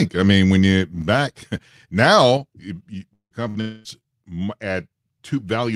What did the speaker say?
I mean, when you back now, you, you, company's at two, valued